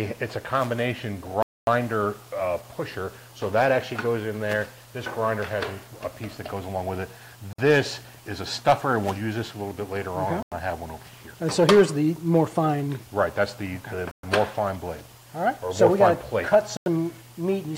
it's a combination grinder uh, pusher, so that actually goes in there. This grinder has a, piece that goes along with it. This is a stuffer, and we'll use this a little bit later on. Okay. I have one over here. And so here's the more fine. Right, that's the, the more fine blade. All right. so we got to cut some meat. You